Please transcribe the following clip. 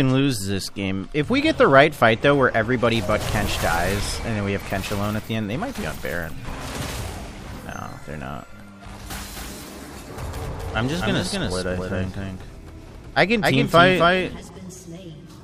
lose this game. If we get the right fight, though, where everybody but Kench dies, and then we have Kench alone at the end, they might be on Baron. No, they're not. I'm just gonna split, I think. I can team fight.